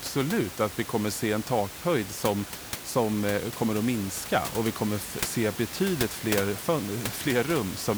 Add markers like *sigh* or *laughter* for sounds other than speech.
absolut att vi kommer se en takhöjd som, som eh, kommer att minska och vi kommer se betydligt fler, *laughs* fler rum som